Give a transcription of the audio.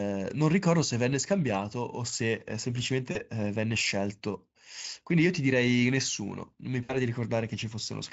non ricordo se venne scambiato o se eh, semplicemente eh, venne scelto. Quindi io ti direi nessuno. Non mi di ricordare che ci fosse uno